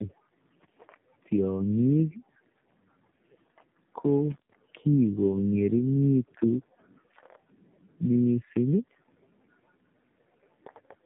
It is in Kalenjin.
tiang'ik ko kikong'ering'itu mising